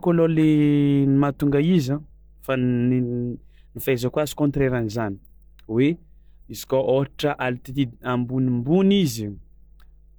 alôha le mahatonga izy fa ny ny fahaizako azy contraire an'zany hoe izy kôa ôhatra altitude ambonimbony izy,